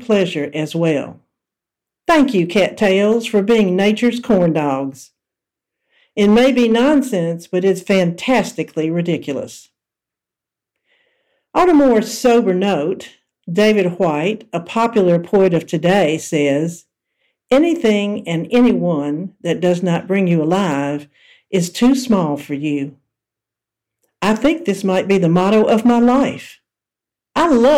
pleasure as well. Thank you, cattails, for being nature's corn dogs. It may be nonsense, but it's fantastically ridiculous. On a more sober note, David Whyte, a popular poet of today, says Anything and anyone that does not bring you alive is too small for you. I think this might be the motto of my life. I love